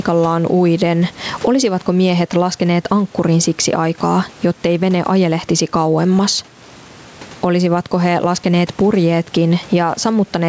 paikallaan uiden, olisivatko miehet laskeneet ankkurin siksi aikaa, jottei vene ajelehtisi kauemmas? Olisivatko he laskeneet purjeetkin ja sammuttaneet